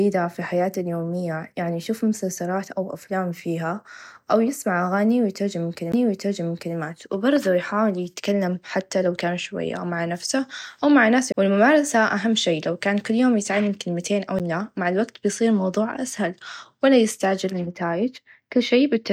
في حياته اليوميه يعني يشوف مسلسلات أو أفلام فيها أو يسمع أغاني و يترچم الكلمات و برظه يحاول يتكلم حتى لو كان شويه مع نفسه أو مع نا و الممارسه أهم شئ يعني لو كان كل يوم يتعلم كلمتين أو چمله مع الوقت بيصير الموظوع أسهل ولا يستعچل بالنتايچ كل شئ